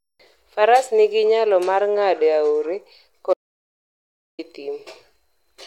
Faras nigi nyalo mar ng'ado aore koda e thim.